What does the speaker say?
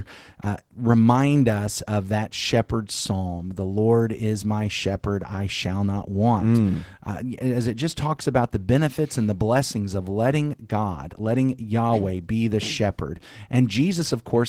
uh, remind us of that shepherd psalm the lord is my shepherd i shall not want mm. uh, as it just talks about the benefits and the blessings of letting god letting yahweh be the shepherd and jesus of course